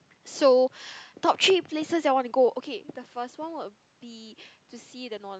so top three places that I want to go okay the first one will be to see the northern